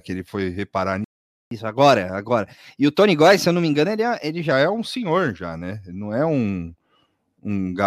que ele foi reparar nisso, agora, agora. E o Tony Góes, se eu não me engano, ele, é, ele já é um senhor, já, né? Ele não é um, um